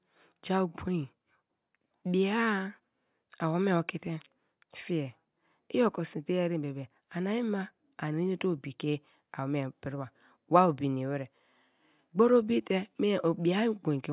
ja ogboin biai awome oikite fie, i oko sme te ye erem bebe anima ani nete obi ke awome priba, wa obi nimi wer. Gbori obite me pia ogboin ke